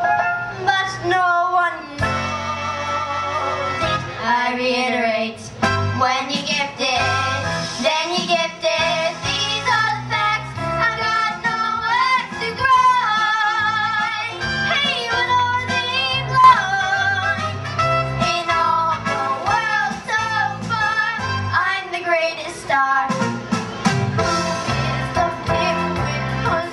喂，你。